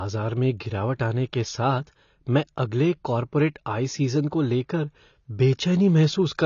बाज़ार में गिरावटआने के साथ, मैं अगले कॉर्पोरेट आय सीज़न को ले कर बेचैनी महसूस कर